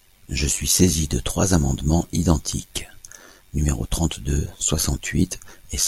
Je suis saisi de trois amendements identiques, numéros trente-deux, soixante-huit et cent